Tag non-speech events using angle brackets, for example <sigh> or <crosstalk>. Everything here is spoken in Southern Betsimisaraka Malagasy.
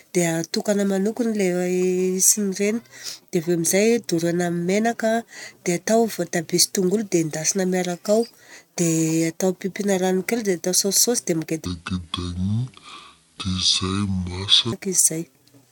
dia atokana manoka ilay <hesitation> isiny ireny dia avy eo amizay dorana amin'ny menaka dia atao voatabia sy tongolo dia endasina miaraka ao. Dia atao ampipiana rano kely dia atao saosisaosy dia migedagedagna igny dia izay masaka izy zay.